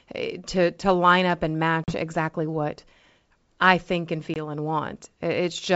eh, to, to line up and match exactly what I think and feel and want. It's